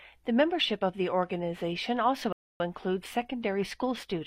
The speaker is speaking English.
The membership of the organisation also includes secondary school students,